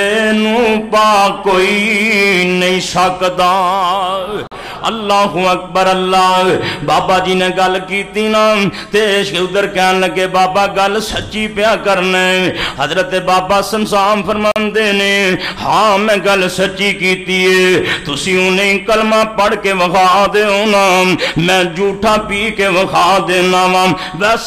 ਨੂੰ ਪਾ ਕੋਈ ਨਹੀਂ ਸਕਦਾ अल्लाह अकबर अल्लाह बाबा जी ने गल की ना ते उधर कह लगे बाबा गल सची प्या करने हजरत बाबा शमशाम फरमाते ने हां मैं गल सची की तुसी उन्हें कलमा पढ़ के विखा दो मैं जूठा पी के विखा देना वा वैसे